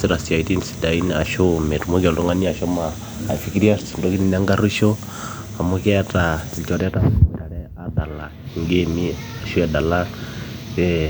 siaitin sidain ashuu metumoki oltung'ani ashumo aifikiria ntokitin enkaruesho amo keeta ilchoreta ooboitare aadala ingeemi ashua edala